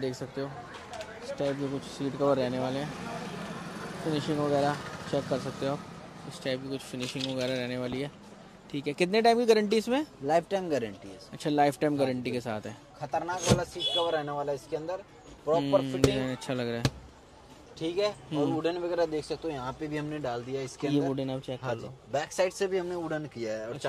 देख सकते हो इस टाइप के कुछ सीट कवर रहने वाले हैं फिनिशिंग वगैरह चेक कर सकते हो आप इस टाइप की कुछ फिनिशिंग वगैरह रहने वाली है ठीक है कितने टाइम की गारंटी इसमें लाइफ टाइम गारंटी है अच्छा लाइफ टाइम गारंटी के साथ है खतरनाक वाला सीट कवर रहने वाला है इसके अंदर प्रॉपर हम्म, फिटिंग अच्छा लग रहा है ठीक है और वुडन हम्म। वगैरह देख सकते हो यहाँ पे भी हमने डाल दिया इसके ये अंदर आप चेक कर हाँ लो बैक साइड से भी हमने वुडन किया है और